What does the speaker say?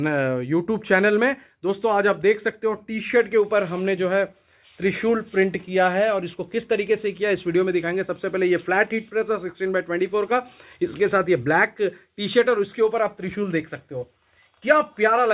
YouTube channel में दोस्तों आज आप देख सकते हो टी शर्ट के ऊपर हमने जो है त्रिशूल प्रिंट किया है और इसको किस तरीके से किया इस वीडियो में दिखाएंगे सबसे पहले ये फ्लैट हीट प्रेस है सिक्सटीन बाई ट्वेंटी का इसके साथ ये ब्लैक टी शर्ट और इसके ऊपर आप त्रिशूल देख सकते हो क्या प्यारा